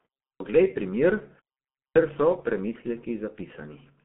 Poglej primer, kjer so premisleki zapisani.